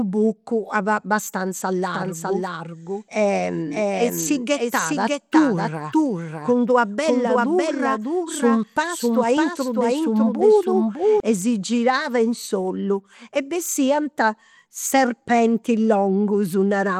bucu abbastanza largu e si ghetat a turra, cun d'una bella turra s'impastu aintru de s'imbudu e si girat in s'ollu e bessiant serpentis longus naraus,